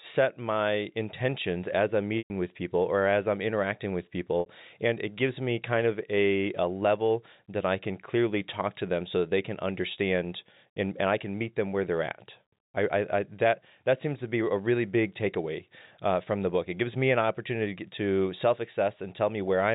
set my intentions as I'm meeting with people or as I'm interacting with people, and it gives me kind of a, a level that I can clearly talk to them so that they can understand and, and I can meet them where they're at. I, I, I, that that seems to be a really big takeaway uh, from the book. It gives me an opportunity to, self-assess and tell me where I'm